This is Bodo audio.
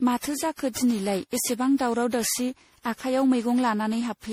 माथो जाखो दिनैलाय एसेबां दावराव दावसि आखायाव मैगं लानानै हाबफैया.